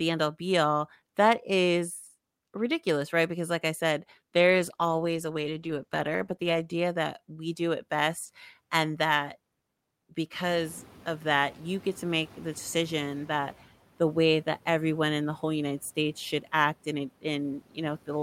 the end all be all. That is ridiculous, right? Because, like I said, there is always a way to do it better. But the idea that we do it best and that because of that, you get to make the decision that the way that everyone in the whole United States should act and in you know the